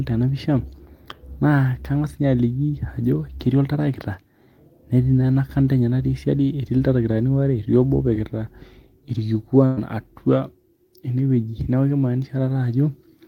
tena pisha naa kang'as ninye aliki ajo ketii olterekita netii naa ena kanda enye natii siadi etii ilterekitane waare etii obo opikita irkikwan atwa ewueji. Neeku kimaanisha taata,